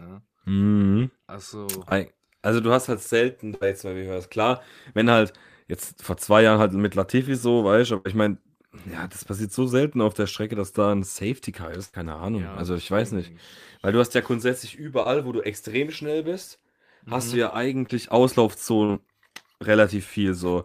ne? Mhm. Also. Eig also du hast halt selten da jetzt, weil wir hörst. Klar, wenn halt jetzt vor zwei Jahren halt mit Latifi so, weißt du, aber ich meine, ja, das passiert so selten auf der Strecke, dass da ein Safety Car ist, keine Ahnung. Ja, also ich weiß nicht. Weil du hast ja grundsätzlich überall, wo du extrem schnell bist, mhm. hast du mhm. ja eigentlich Auslaufzonen relativ viel so.